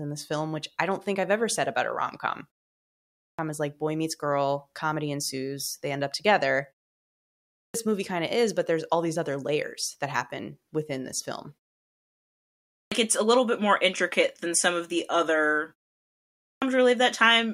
in this film which i don't think i've ever said about a rom-com is like boy meets girl comedy ensues they end up together this movie kind of is but there's all these other layers that happen within this film like it's a little bit more intricate than some of the other coms really of that time.